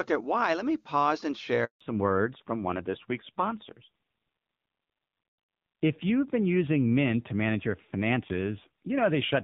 look at why, let me pause and share some words from one of this week's sponsors. If you've been using Mint to manage your finances, you know they shut